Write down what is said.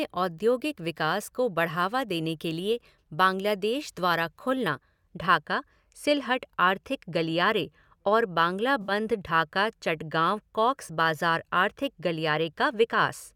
औद्योगिक विकास को बढ़ावा देने के लिए बांग्लादेश द्वारा खुलना ढाका सिलहट आर्थिक गलियारे और बांग्लाबंध ढाका चटगाँव कॉक्स बाजार आर्थिक गलियारे का विकास।